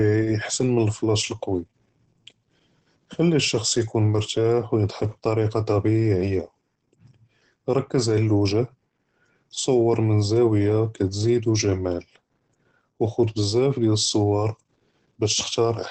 טבעי חסן מן לפלאש אלקוי, ח'לי שח'ץ יכון מרتاح ויצדח בטאריקה טבעִעִיה, רקּז עלא אלוג'ה, וצוּר מן זאוִיה כתזידו ג'מאל, וכּ'וד בזאף דיאל צצוּר, באש תכּתאר